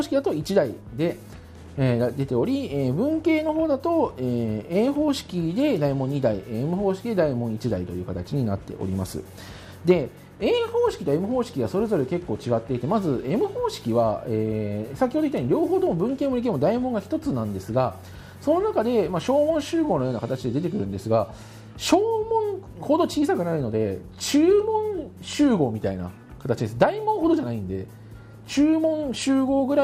式だと1台でえー、出ており、えー、文系の方だと、えー、A 方式で大問2台 M 方式で大問1台という形になっておりますで A 方式と M 方式がそれぞれ結構違っていてまず M 方式は、えー、先ほど言ったように両方とも文系も理系も大問が1つなんですがその中で、まあ、小問集合のような形で出てくるんですが小問ほど小さくないので中文集合みたいな形です大問ほどじゃないんで注文集合ぐら